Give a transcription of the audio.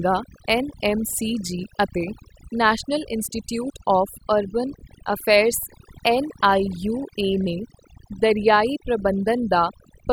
N M C G ਅਤੇ national institute of urban affairs N I U A ਨੇ ਦਰਿਆਈ ਪ੍ਰਬੰਧਨ ਦਾ